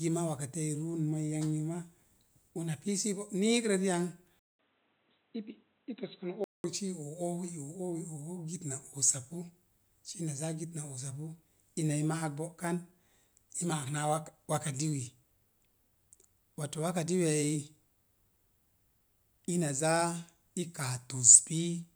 maa wakkati ya i ruun, moo i yangi ma, ona pii sə i goꞌ niig rə ri'an, i pi i toskən ourə si i oó óu, i oó óu, i oó óu. Git na oosapu, sii ina zaa git na oosapu ina i ma'ak bo̱'kan i ma'ak naa wak, waka diwi. Wato waka diwiya eyi, ina zaa i kaa to̱z pii,